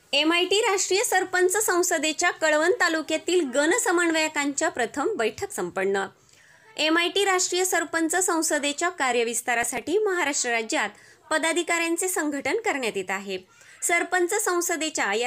M I T राष्ट्रीय सरपंच संसदेच्या कळवण तालुक्यातील गण समन्वयकांच्या प्रथम बैठक संपन्न एम आय टी राष्ट्रीय सरपंच संसदेच्या कार्यविस्तारासाठी महाराष्ट्र राज्यात पदाधिकाऱ्यांचे संघटन करण्यात येत आहे सरपंच संसदेच्या या